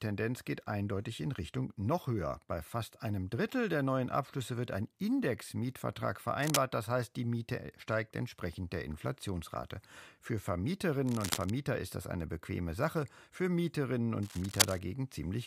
Tendenz geht eindeutig in Richtung noch höher. Bei fast einem Drittel der neuen Abschlüsse wird ein Indexmietvertrag vereinbart, das heißt, die Miete steigt entsprechend der Inflationsrate. Für Vermieterinnen und Vermieter ist das eine bequeme Sache, für Mieterinnen und Mieter dagegen ziemlich